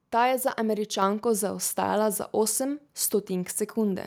Ta je za Američanko zaostala za osem stotink sekunde.